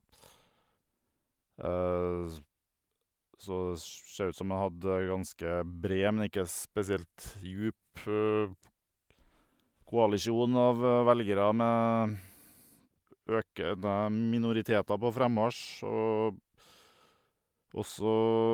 Så det sj ser ut som jeg hadde ganske bred, men ikke spesielt djup koalisjon av velgere med økende minoriteter på frammarsj og også